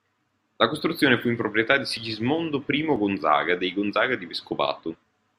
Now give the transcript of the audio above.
La costruzione fu in proprietà di Sigismondo I Gonzaga, dei Gonzaga di Vescovato.